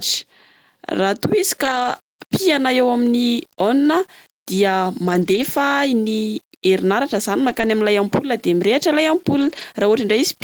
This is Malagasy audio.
raha toa izy ka pihana eo amin'ny on a, dia mandefa ny herinaratra izany makany amin'ilay ampoule, de mirehatra ilay ampoule. Raha ohatra indray izy pihana